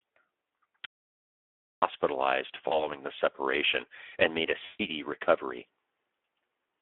hospitalized following the separation, and made a speedy recovery.